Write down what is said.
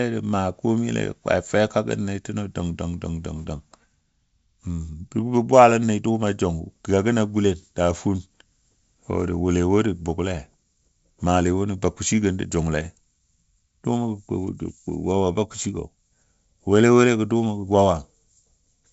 jə maa komaile feka gənle təgo dəng dəng dang dang duk bə bwaləni dʊʊmɔ jʊng ga gən a gulen daa fuun də wɔle wo də bʊgle maale wo nən bakusi gən də jʊngle duumɔ gɔ wawa bakusigɔ wale walegɔ dʊʊmɔ ga wawa,